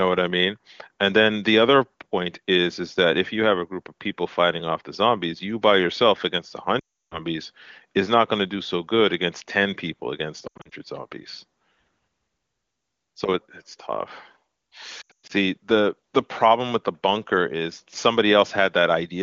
know what I mean? And then the other point is is that if you have a group of people fighting off the zombies, you by yourself against a hundred zombies is not going to do so good against ten people against a hundred zombies. So it, it's tough. See, the the problem with the bunker is somebody else had that idea,